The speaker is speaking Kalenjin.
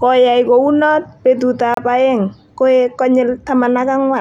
Koyai kou noot betutab aeng, koek konyil 14."